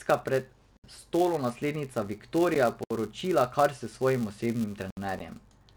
prestolonaslednica Viktorija poročila kar s svojim osebnim trenerjem.